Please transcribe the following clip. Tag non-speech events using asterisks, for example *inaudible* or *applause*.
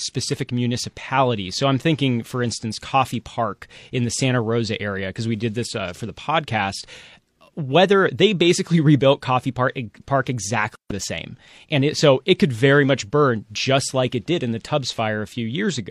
specific municipality, so I'm thinking, for instance, Coffey Park in the Santa Rosa area, because we did this uh, for the podcast, whether they basically *laughs* rebuilt Coffey Park, Park exactly the same. And it, so it could very much burn just like it did in the Tubbs fire a few years